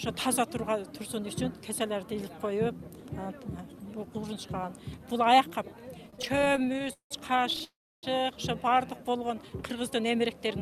ошо таза тұрсын үчүн кеселерди илип коюп бул аякка чөмүч кашык ошо баардык болгон кыргыздын эмеректерин